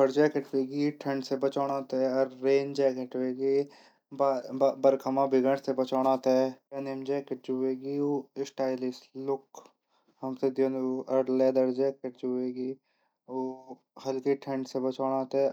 जैकेट हवेग्या ठंड से बचाणो थै। रेन जैकेट हवेग्या बरखा मा भिगोण से बचौण तै। एनीम जैकेट जू वेगे। स्टाइलिस्ट लुक इन्हे उनै जाणू थै। लैदर जेकेट जू वेगे। हल्की ठंड से बचाणो